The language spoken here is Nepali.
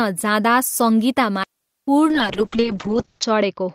जाँदा सङ्गितामाथि पूर्ण रूपले भूत चडेको